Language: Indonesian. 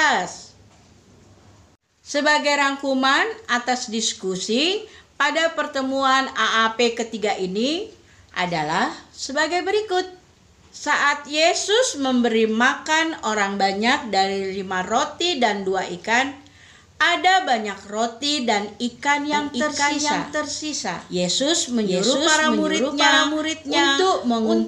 kertas? Sebagai rangkuman atas diskusi pada pertemuan AAP ketiga ini adalah sebagai berikut. Saat Yesus memberi makan orang banyak dari lima roti dan dua ikan, ada banyak roti dan ikan yang tersisa. Yesus menyuruh para muridnya untuk